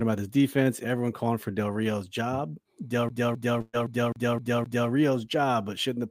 about this defense. Everyone calling for Del Rio's job. Del Rio's job, but shouldn't the